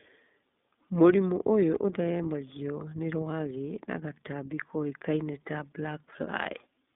Mũrimũ ũyũ ũtheremagio nĩ rwagĩ na gatambi koĩkaine ta blackfly